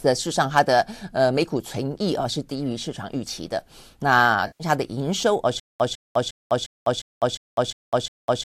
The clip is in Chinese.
的，事实上它的呃每股存益啊是低于市场预期的，那是它的营收而是